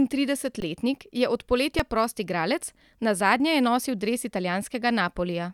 Štiriintridesetletnik je od poletja prost igralec, nazadnje je nosil dres italijanskega Napolija.